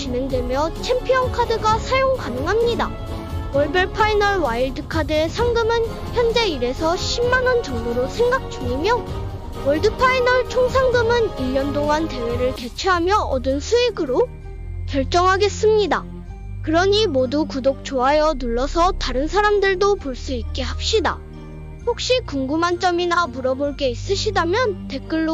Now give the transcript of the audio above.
진행되며 챔피언 카드가 사용 가능합니다. 월별 파이널 와일드카드의 상금은 현재 1에서 10만원 정도로 생각 중이며 월드 파이널 총 상금은 1년 동안 대회를 개최하며 얻은 수익으로 결정하겠습니다. 그러니 모두 구독, 좋아요 눌러서 다른 사람들도 볼 수 있게 합시다. 혹시 궁금한 점이나 물어볼 게 있으시다면 댓글로